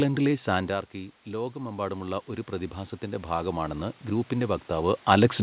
ഓക്ക്ലൻഡിലെ Santarchy ലോകമെമ്പാടുമുള്ള ഒരു പ്രതിഭാസത്തിന്റെ ഭാഗമാണെന്ന് ഗ്രൂപ്പിന്റെ വക്താവ് അലക്സ്